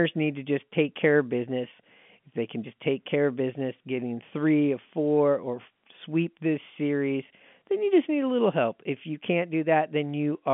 need to just take care of business if they can just take care of business, getting three or four or sweep this series, then you just need a little help. If you can't do that, then you